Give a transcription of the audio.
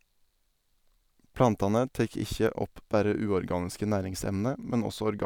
Plantane tek ikkje opp berre uorganiske næringsemne, men også